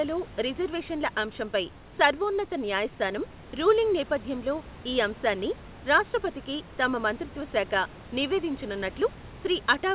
రిజర్వేషన్ల అంశంపై సర్వోన్నత న్యాయ స్థానం రూలింగ్ నేపథ్యంలో ఈ అంశాన్ని రాష్ట్రపతికి తమ మంత్రిత్వ శాఖ నివేదించనున్నట్లు శ్రీ